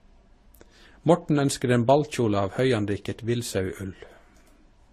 Morten ønsker en ballkjole av høyanriket villsauull.